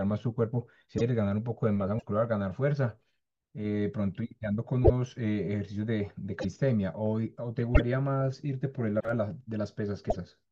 más su cuerpo, si quieres, ganar un poco de masa muscular, ganar fuerza. eh, de pronto iniciando con unos eh, ejercicios de, de calistenia. O, o te gustaría más irte por el lado de, la- de las pesas? ¿Qué piensas?